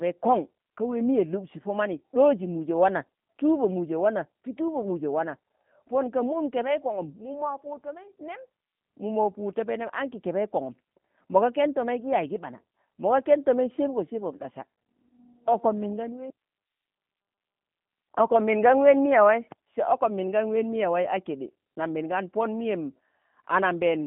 kon, ka wee miye luɓsi po mani, dooji muje waana, tuubo muje wana, Pi tuubo muje wana, pon ka mum kebei kongum mu waa puud tomei nem, mum waa puud tomei nem aṇki kẹbẹi kọṇgum, mo ga ken tomei gi yaaz ki ɓana, mo ga ken tomei sebgo sebom ɗasa, okom min gan ween okom min gan ween miyewai se okom min gan ween miyewai a keɗe, nam min gan pon miyem anambeen